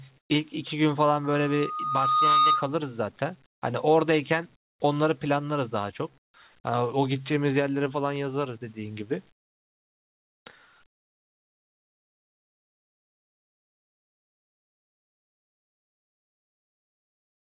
ilk iki gün falan böyle bir Barcelona'da kalırız zaten. Hani oradayken onları planlarız daha çok. Ha, o gideceğimiz yerleri falan yazarız dediğin gibi.